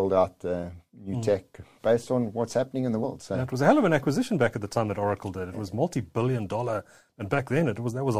build out uh, new mm. tech based on what's happening in the world. So yeah, it was a hell of an acquisition back at the time that Oracle did. It was multi-billion dollar, and back then it was that was a